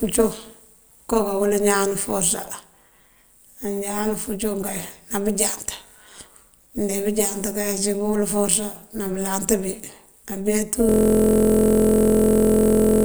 ufúuţo ooko káwël iñaan uforësa. Uñaangëlo, ufúuţo kay ná bëënjant, mëënde bëënjant kay ací buwël uforësa ná bëëlant bí. Abeentu umëënţëwun